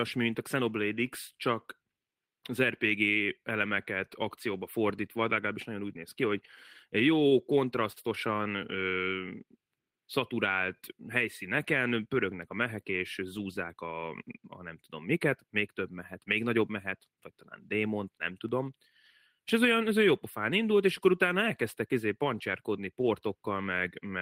olyasmi, mint a Xenoblade X, csak az RPG elemeket akcióba fordítva, de legalábbis nagyon úgy néz ki, hogy jó, kontrasztosan ö, szaturált helyszíneken pörögnek a mehek, és zúzzák a, a nem tudom miket, még több mehet, még nagyobb mehet, vagy talán démont, nem tudom. És ez olyan, ez olyan pofán indult, és akkor utána elkezdtek ezé pancsárkodni portokkal, meg,